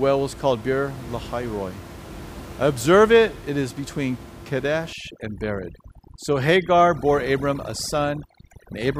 well was called Bir Lahairoi. Observe it, it is between Kadesh and Bered. So Hagar bore Abram a son, and